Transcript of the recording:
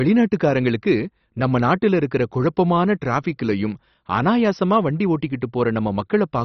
வெளிநாட்டுக்காரங்களுக்கு நம்ம நாட்டுல இருக்கற கொழப்பமான ட்ராஃபிக்லையும் அனாயாசமா வண்டி ஓட்டிக்கிட்டு போற நம்ம மக்களபாக்கும்